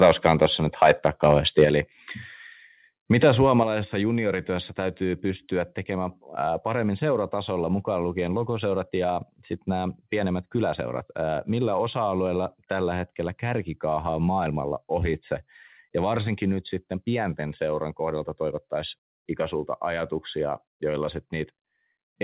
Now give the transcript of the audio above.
kertauskaan tuossa nyt haittaa kauheasti. Eli mitä suomalaisessa juniorityössä täytyy pystyä tekemään paremmin seuratasolla, mukaan lukien lokoseurat ja sitten nämä pienemmät kyläseurat? Millä osa-alueilla tällä hetkellä kärkikaahaa maailmalla ohitse? Ja varsinkin nyt sitten pienten seuran kohdalta toivottaisiin Ikasulta ajatuksia, joilla sitten niitä